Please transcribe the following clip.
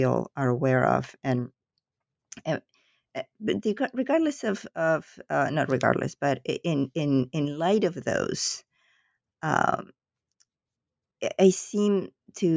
all are aware of and Eh, regardless of of uh, not regardless, but in in in light of those, um, I seem